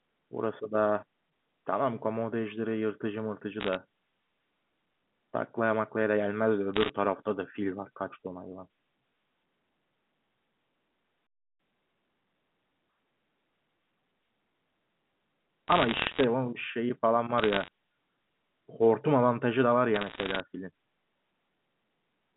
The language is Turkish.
Burası da tamam komodo ejderi yırtıcı mırtıcı da. Taklaya maklaya da gelmez de öbür tarafta da fil var. Kaç ton hayvan. Ama işte onun şeyi falan var ya. Hortum avantajı da var ya mesela filin.